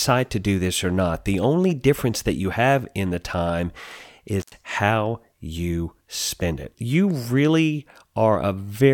decide to do this or not. The only difference that you have in the time is how you spend it. You really are a very